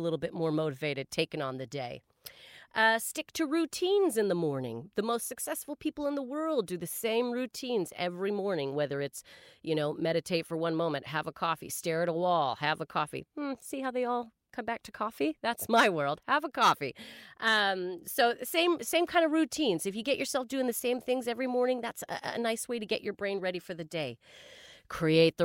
little bit more motivated taking on the day. Uh, stick to routines in the morning. The most successful people in the world do the same routines every morning, whether it's, you know, meditate for one moment, have a coffee, stare at a wall, have a coffee. Hmm, see how they all come back to coffee that's my world have a coffee um, so same same kind of routines if you get yourself doing the same things every morning that's a, a nice way to get your brain ready for the day create the